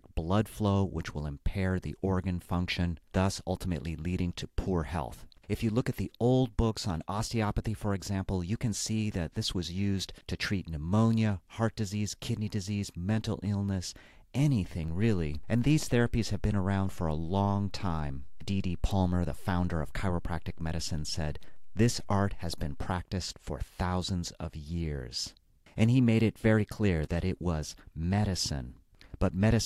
blood flow, which will impair the organ function, thus ultimately leading to poor health. If you look at the old books on osteopathy, for example, you can see that this was used to treat pneumonia, heart disease, kidney disease, mental illness, anything really. And these therapies have been around for a long time. D.D. Palmer, the founder of chiropractic medicine, said, This art has been practiced for thousands of years. And he made it very clear that it was medicine, but medicine